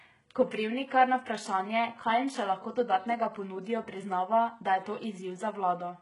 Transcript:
Koprivnikar na vprašanje, kaj jim še lahko dodatnega ponudijo, priznava, da je to izziv za vlado.